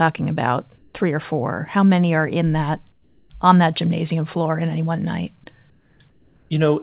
talking about three or four. How many are in that on that gymnasium floor in any one night? You know,